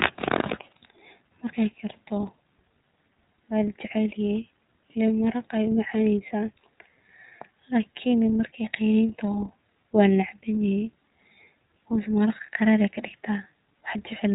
markey karto waa la jacel yahee ileen maraqa ay u macaneyneysaa lakini markey qeyriin taho waa nacban yahee because maraqa qaraar ay ka dhigtaa, wax jacel